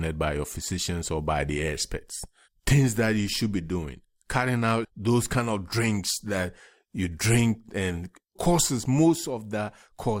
by your physicians or by the experts. Things that you should be doing. Cutting out those kind of drinks that you drink and causes most of that